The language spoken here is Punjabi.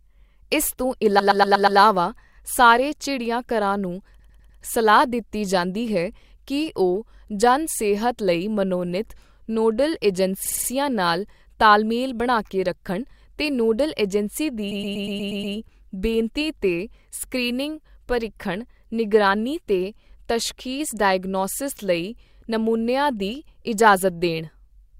ਇਸ ਤੋਂ ਇਲਾਵਾ ਸਾਰੇ ਚਿੜੀਆਘਰਾਂ ਨੂੰ ਸਲਾਹ ਦਿੱਤੀ ਜਾਂਦੀ ਹੈ ਕਿ ਉਹ ਜਨ ਸਿਹਤ ਲਈ ਮਨੋਨੀਤ, ਨੋਡਲ ੲਜੰਸੀਆਂ ਨਾਲ ਤਾਲਮੇਲ ਬਣਾ ਕੇ ਰੱਖਣ ਤੇ ਨੋਡਲ ਏਜੰਸੀ ਦੀ ਬੇਨਤੀ ਤੇ ਸਕ੍ਰੀਨਿੰਗ, ਪਰੀਖਣ, ਨਿਗਰਾਨੀ ਤੇ ਤਸ਼ਖੀਸ ਡਾਇਓਗਨੌਸਿਸ ਲਈ ਨਮੂਨਿਆਂ ਦੀ ਇਜਾਜ਼ਤ ਦੇਣ।